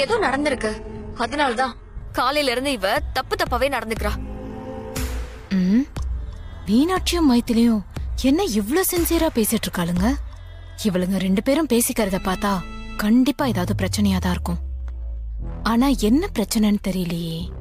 ஏதோ நடந்திருக்கு அதனாலதான் காலையில இருந்து இவ தப்பு தப்பாவே நடந்துக்கிறா மீனாட்சியும் மைத்திலையும் என்ன இவ்ளோ சின்சியரா பேசிட்டு இருக்காளுங்க இவளுங்க ரெண்டு பேரும் பேசிக்கிறத பார்த்தா கண்டிப்பா ஏதாவது பிரச்சனையா தான் இருக்கும் ஆனா என்ன பிரச்சனைன்னு தெரியலையே